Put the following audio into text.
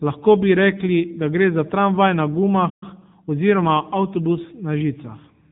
Lahko bi rekli, da gre za tramvaj na gumah oziroma avtobus na žicah.